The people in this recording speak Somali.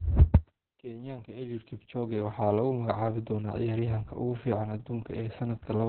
Kenyanka Eliud Kipchoge waxaa lagu magacaabi doonaa ciyaaryahanka ugu fiican adduunka ee sanadka